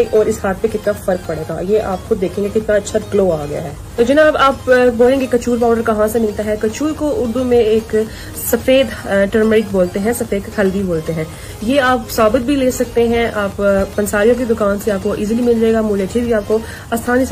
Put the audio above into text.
और इस हाथ पे कितना फर्क पड़ेगा ये आप खुद देखेंगे कितना अच्छा ग्लो आ गया है तो जनाब आप बोलेंगे कचूर पाउडर कहाँ से मिलता है कचूर को उर्दू में एक सफ़ेद टर्मरिक बोलते हैं सफ़ेद हल्दी बोलते हैं ये आप साबित भी ले सकते हैं आप पंसारियों की दुकान से आपको इजीली मिल जाएगा मुलेठी भी आपको आसानी